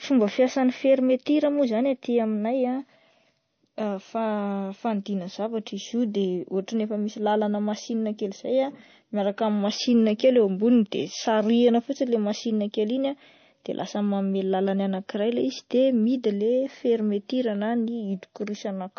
fomba fiasan'ny fermetira moa zany aty aminay ah, fa-fanidiana zavatra izy io de ohatrany efa misy lalana masinina kely izay ah miaraka amin'ny masinina kely eo amboniny de sarihana fotsiny ilay masinina kely iny ah de lasa manome lalany anakiray ilay izy midy le fermetira na ny hidikorisan'akanjo.